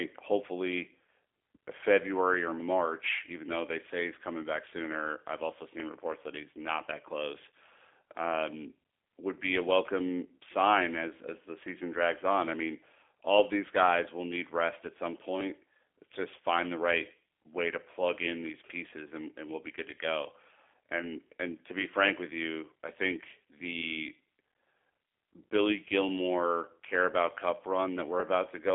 hopefully February or March, even though they say he's coming back sooner. I've also seen reports that he's not that close um, would be a welcome sign as as the season drags on. I mean, all of these guys will need rest at some point. Let's just find the right way to plug in these pieces, and, and we'll be good to go. And and to be frank with you, I think the Billy Gilmour Carabao Cup run that we're about to go